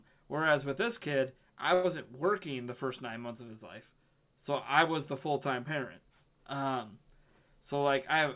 whereas with this kid, I wasn't working the first nine months of his life. So I was the full time parent. Um, so like I have,